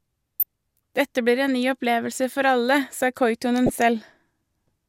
Dette blir en ny opplevelse for alle , sa Kuitunen selv.